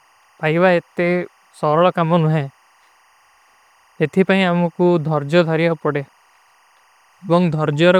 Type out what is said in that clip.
ପାଈଵା ଇତନେ ସରଲା କାମଣ ହୈ। ଇତନେ ପାଈଵା ଆମକୋ ଧର୍ଜୋ ଧାରିଯା ପଡେ। ବଂଗ ଧର୍ଜୋର